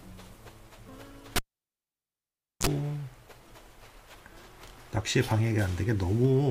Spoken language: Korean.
역시 방해가 안 되게 너무